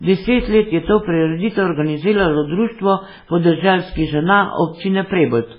Deset let je to prireditev organiziralo Društvo podeželskih žena Občine Prebold.